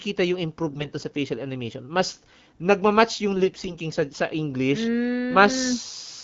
nakikita yung improvement sa facial animation. Mas nagmamatch yung lip syncing sa, sa English, mm. mas